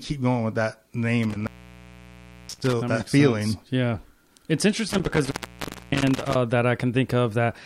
keep going with that name that, that feeling. Sense. Yeah. It's interesting uh, that I can think of that